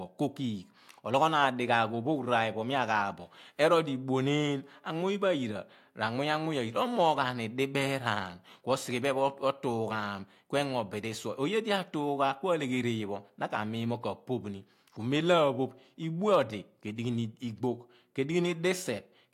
bo ko kiigh ologhonaan dighaagh ophoogh raar pho i phen pho mia ghaap bo erool di iḇueneeen anmuny pho ayira ra|muny a muny pho a yira omooghaani dibeeraan kuo sighe iphan pho otughaam. Kuengo bidi suor oye di atugha kua legheri iipho na ka minin mo ka phoop ni ku mem lo a phoop i ḏue odi ke dighi ni diigboogh, kedighini diseph